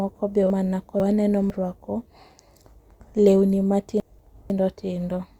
moko be waneno mana korwako lewni matindotindo.